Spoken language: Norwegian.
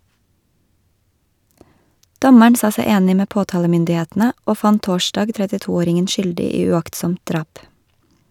Dommeren sa seg enig med påtalemyndighetene, og fant torsdag 32-åringen skyldig i uaktsomt drap.